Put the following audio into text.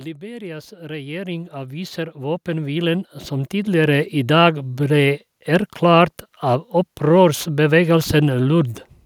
Liberias regjering avviser våpenhvilen som tidligere i dag ble erklært av opprørsbevegelsen LURD.